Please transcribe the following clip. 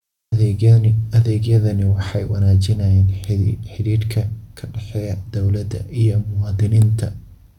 Adeegyadani waxay wanaajiyaan xidhiidhka ka dhexeeya dawladda iyo muwaadiniinta.